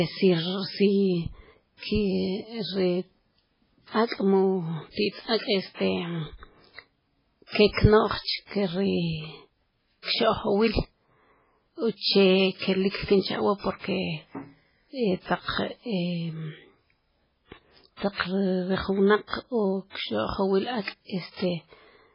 si ri si ki ri ak' mu ti'tak' este ke kno'j chkere kxo'jwil uche kelik kin cha'wa, porque taq taq ri ju wnaqo kxo'jwil ak' este